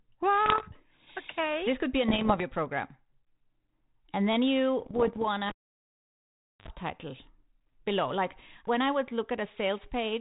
Well, Okay. This could be a name of your program. And then you would want to subtitle below. Like when I would look at a sales page,